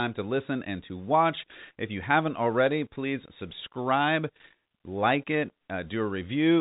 to listen and to watch. If you haven't already, please subscribe, like it, uh, do a review.